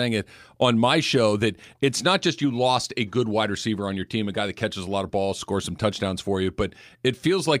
it on my show that it's not just you lost a good wide receiver on your team, a guy that catches a lot of balls, scores some touchdowns for you, but it feels like